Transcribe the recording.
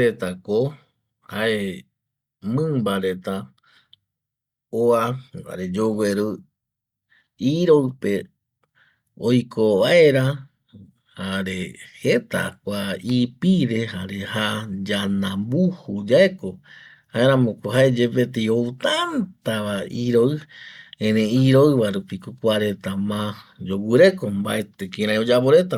reta ko jae mimba reta ua jare yogueru iroi pe oiko vaera jare jeta kua ipire jare jaa yananbuju yeko jaeramoko jae yepetei ou tata va iroi erei iroi va rupi ko kua reta ma yogureko mbaeti kirai oyaporeta